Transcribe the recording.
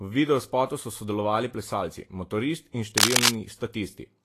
V videospotu so sodelovali plesalci, motorist in številni statisti.